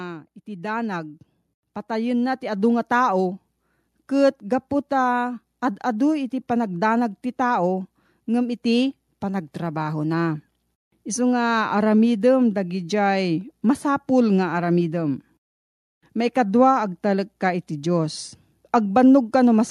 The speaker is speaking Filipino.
iti danag, patayon na ti adu nga tao, ket gaputa ad-adu iti panagdanag ti tao, ngem iti panagtrabaho na. isu nga aramidem dagijay masapul nga aramidem. May kadwa agtalek ka iti Dios Agbannog ka no